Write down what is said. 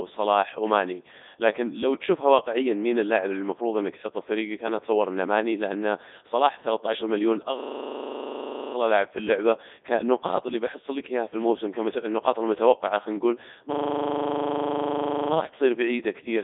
صلاح وماني لكن لو تشوفها واقعيا مين اللاعب اللي المفروض انك تحطه في فريقك انا اتصور انه ماني لان صلاح ب 13 مليون اغلى لاعب في اللعبه كنقاط اللي بيحصل لك اياها في الموسم كنقاط النقاط المتوقعه خلينا نقول ما راح تصير بعيده كثير